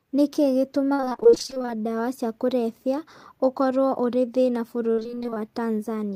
Nĩ kĩĩ gĩtũmaga ũici wa ndawa cia kũrebia ũkorũo ũrĩ thĩna bũrũri-inĩ wa Tanzania?